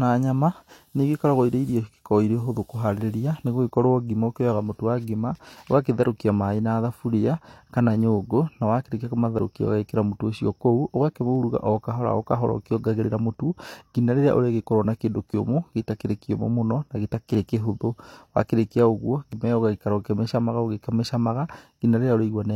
na nyama nĩ igĩkoragwo ĩrĩ irio ikoragwo ĩrĩ hũthũ kũharĩria, nĩgũgĩkorwo ngima woyaga mũtu wa ngima, ũgagĩtherũkĩa maĩ na thaburia kana nyũngũ, na wakĩrĩkia kũmatherũkia ũgekĩra mũtu ũcio kũu, ũgakĩuruga o kahora o kahora ũkiongagĩrĩra mũtu nginya rĩrĩa ũrĩgĩkorwo na kĩndũ kĩũmũ, gĩtakĩrĩ kĩũmũ mũno na gĩtakĩrĩ kĩhũthũ. Wakĩrĩkia ũguo, ngima ĩyo ũgaikaraga ũkĩmĩcamaga o ũkĩmĩcamaga nginya rĩrĩa ũrĩigua nĩ